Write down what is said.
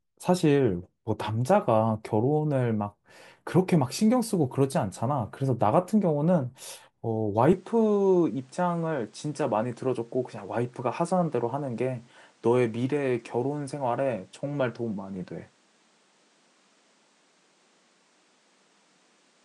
사실, 뭐, 남자가 결혼을 막, 그렇게 막 신경 쓰고 그러지 않잖아. 그래서 나 같은 경우는, 어, 와이프 입장을 진짜 많이 들어줬고, 그냥 와이프가 하자는 대로 하는 게, 너의 미래 결혼 생활에 정말 도움 많이 돼.